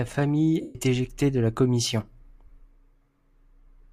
famille est éjectée de la Commission.